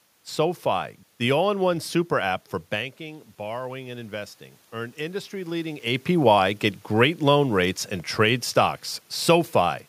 SoFi, the all in one super app for banking, borrowing, and investing. Earn industry leading APY, get great loan rates, and trade stocks. SoFi,